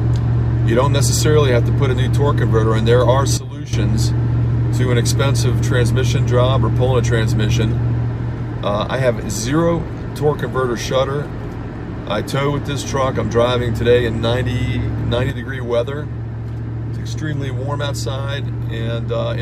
you don't necessarily have to put a new torque converter in. There are solutions to an expensive transmission job or pulling a transmission. Uh, I have zero torque converter shudder. I tow with this truck. I'm driving today in 90, 90 degree weather. It's extremely warm outside. And uh,